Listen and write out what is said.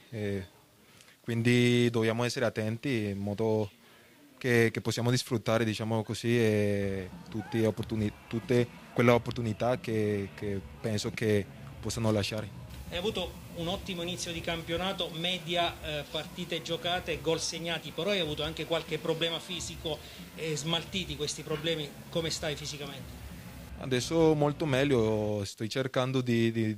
eh, quindi dobbiamo essere attenti in modo che, che possiamo sfruttare diciamo così, eh, tutte, tutte, quelle opportunità che, che penso che possono lasciare. Hai avuto un ottimo inizio di campionato, media eh, partite giocate, gol segnati, però hai avuto anche qualche problema fisico, eh, smaltiti questi problemi, come stai fisicamente? Adesso molto meglio, sto cercando di, di,